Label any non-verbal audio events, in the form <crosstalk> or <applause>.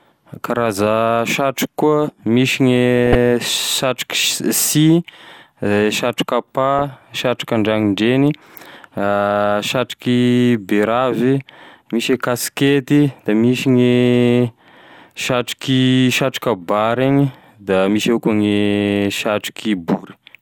Karaza satroky koa, misy gne satroky s- sihy, satroka apaha satroka andragnondreny, <hesitation> satroky be ravy, misy e kasikety da misy gne <hesitation> satroky satroka ba reny da misy avao koa gne satroky boly.